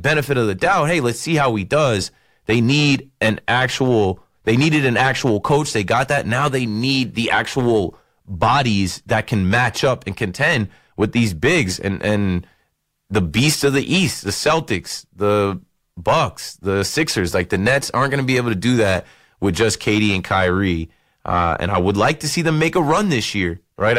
benefit of the doubt. Hey, let's see how he does. They need an actual they needed an actual coach. They got that. Now they need the actual bodies that can match up and contend with these bigs and and the beasts of the East, the Celtics, the Bucks, the Sixers, like the Nets aren't going to be able to do that with just KD and Kyrie. Uh, and I would like to see them make a run this year, right?